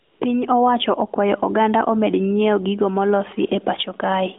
Piny owacho okwayo oganda omed nyieo gigo molosi e pacho kae